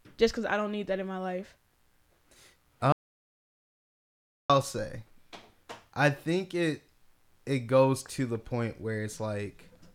just because I don't need that in my life. I'll say. I think it it goes to the point where it's like